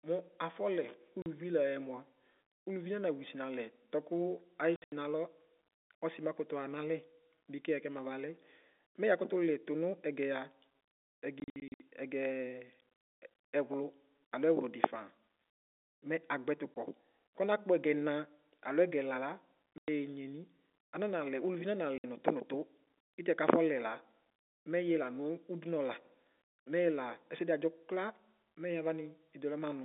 Mʋ afɔ lɛ ʋlʋvi layɛ mʋa ʋlʋvi nane wlisɩ nalɛ tɔkʋ ayɩsi nalɔ osi makʋtʋ xamalɛ bikʋ yɛ kɛmaba lɛ mɛ yakʋtʋ lɛ fʋnʋ ɛgɛya ɛgʋ ɛgɛɛ ɛwlʋ alo ɛwlʋdɩ faa mɛ agbɛtʋ kɔ kɔnakpɛgɛ ɛga alo ɛgɛ ɛla la mɛyɛ enyenɩ ananalɛ ʋlʋʋɩ nanalɛ nʋtʋ nʋtʋ itɩɛ kafɔlɛ la mɛyɛ lanʋ ʋdʋnʋ ɔla mɛya la ɛsɛdɩ adʒɔ kla mɛ yɛavam edola manʋ